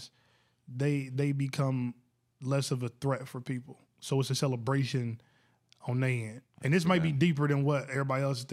they they become less of a threat for people. So it's a celebration on their end, and this okay. might be deeper than what everybody else is